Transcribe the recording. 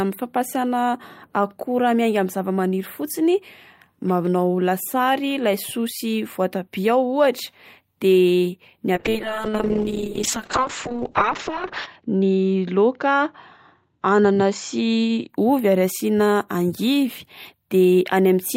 amin'ny fampasana akora miainga amin'ny zava-maniry fotsiny manao lasary laisoa sy voatabia aho ohatra de ny ampiarahana amin'ny sakafo hafa ny laoka anana sy ovy ary asiana angivy, de any amin'ny